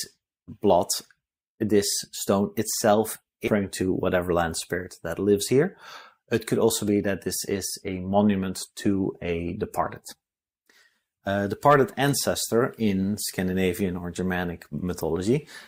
blot, this stone itself offering to whatever land spirit that lives here, it could also be that this is a monument to a departed. Uh, departed ancestor in Scandinavian or Germanic mythology